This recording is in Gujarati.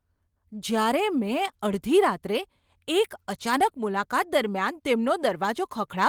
જ્યારે મેં અડધી રાત્રે એક અચાનક મુલાકાત દરમિયાન તેમનો દરવાજો ખખડાવ્યો,